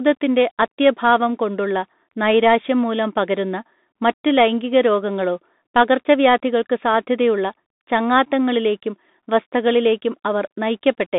സൗഹൃദത്തിൻ്റെ അത്യഭാവം കൊണ്ടുള്ള നൈരാശ്യം മൂലം പകരുന്ന മറ്റു ലൈംഗികരോഗങ്ങളോ പകർച്ച വ്യാധികൾക്ക് സാധ്യതയുള്ള ചങ്ങാത്തങ്ങളിലേയ്ക്കും വസ്ഥകളിലേയ്ക്കും അവർ നയിക്കപ്പെട്ടേയ്ക്കാം